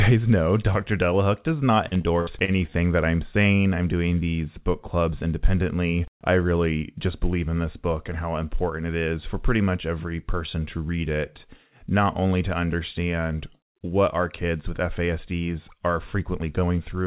guys know, Dr. Delahooke does not endorse anything that I'm saying. I'm doing these book clubs independently. I really just believe in this book and how important it is for pretty much every person to read it, not only to understand what our kids with FASDs are frequently going through